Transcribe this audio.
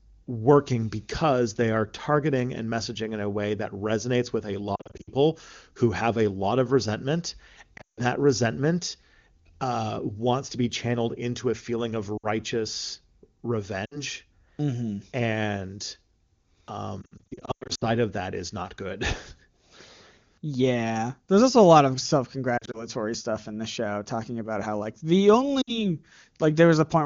working because they are targeting and messaging in a way that resonates with a lot of people who have a lot of resentment and that resentment uh, wants to be channeled into a feeling of righteous revenge mm-hmm. and um, the other side of that is not good. yeah, there's also a lot of self-congratulatory stuff in the show, talking about how like the only like there was a point